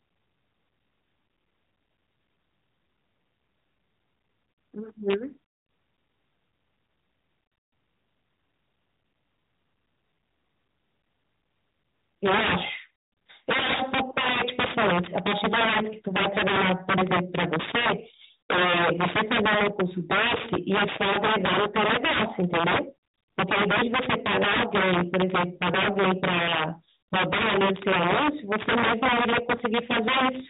Uhum. Eu acho. Eu acho porque, tipo assim, ó, a partir do momento que tu vai trabalhar, por exemplo, para você, eh, você fazendo um curso desse, ia só agregar no teu negócio, entendeu? Porque em vez de você pagar alguém, por exemplo, pagar alguém para rodar ali o seu anúncio, você mesmo iria conseguir fazer isso.